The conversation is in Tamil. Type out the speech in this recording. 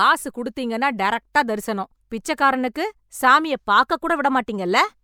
காசு குடுத்தீங்கன்னா டைரக்டா தரிசனம், பிச்சைக்காரனுக்கு சாமியை பார்க்க கூட விட மாட்டீங்கல்ல